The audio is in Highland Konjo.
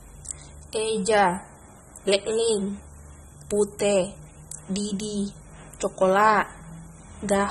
Eja, lelleng, pute, didi, cokola,